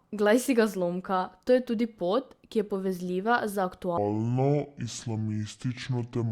glej si ga zlomka, to je tudi pot, ki je povezljiva z aktualno islamistično